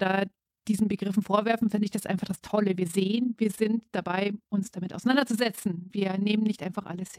da diesen Begriffen vorwerfen, finde ich das einfach das Tolle. Wir sehen, wir sind dabei, uns damit auseinanderzusetzen. Wir nehmen nicht einfach alles